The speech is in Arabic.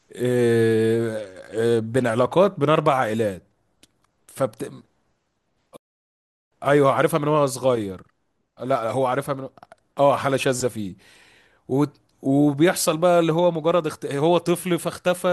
آه، آه، بين علاقات بين اربع عائلات فبت ايوه عارفها من وهو صغير لا هو عارفها من اه حاله شاذه فيه و... وبيحصل بقى اللي هو مجرد اخت... هو طفل فاختفى